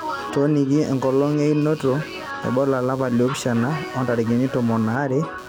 to[oniki enkolong einoto e bola olapa li opishana o ntarikini tomon aare